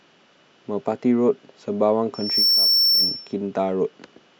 Merpati Road Sembawang Country Club and Kinta Road